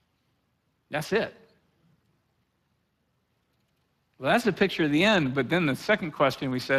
that's it. Well, that's the picture of the end, but then the second question we said